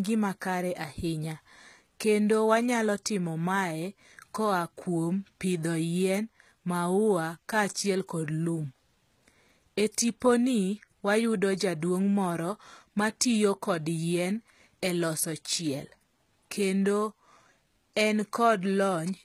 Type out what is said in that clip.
gima kare ahinya, kendo wanyalo timo mae koa kuom pidho yien, maua, kaachiel kod lum. E tiponi wayudo jaduong' moro matiyo kod yien e loso chiel, kendo en kod lony